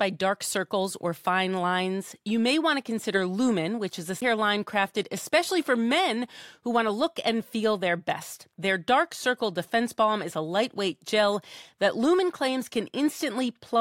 by dark circles or fine lines? You may want to consider Lumen, which is a skincare line crafted especially for men who want to look and feel their best. Their Dark Circle Defense Balm is a lightweight gel that Lumen claims can instantly plump